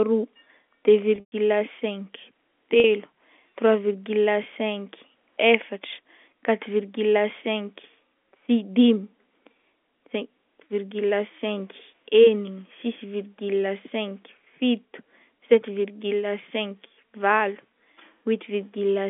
aroa, deux virgule cinq, telo, trois virgule cinq, efatra, quatre virgule cinq, tsy- dimy, cinq virgule cinq, enina, six virgule cinq, fito, sept virgule cinq, valo, huit virgule